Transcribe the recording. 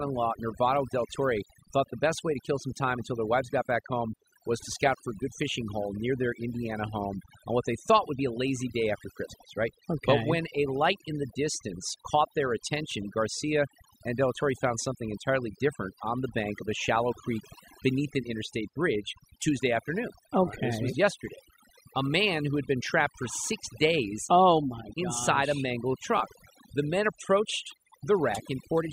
son-in-law Nervado Del Torre thought the best way to kill some time until their wives got back home was to scout for a good fishing hole near their Indiana home on what they thought would be a lazy day after Christmas. Right. Okay. But when a light in the distance caught their attention, Garcia and Del found something entirely different on the bank of a shallow creek beneath an interstate bridge Tuesday afternoon. Okay. Right, this was yesterday. A man who had been trapped for six days oh my god! inside a mangled truck. The men approached the wreck in Portage,